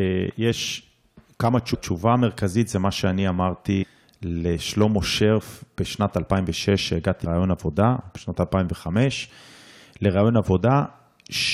אה, כמה תשובות התשובה המרכזית זה מה שאני אמרתי לשלומו שרף בשנת 2006, שהגעתי לראיון עבודה, בשנת 2005, לראיון עבודה,